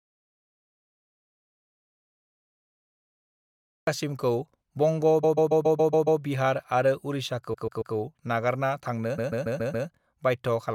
कासिमखौ बंग', बिहार आरो उरिछाखौ नागारना थांनो बाध्य'